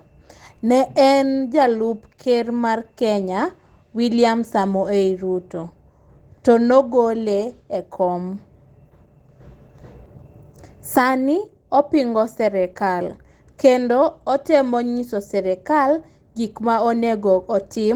Ne en jalup ker mar Kenya William Samoei Ruto to ne ogole e kom. Sani opingo sirikal kendo otemo nyiso sirikal gik ma onego otim,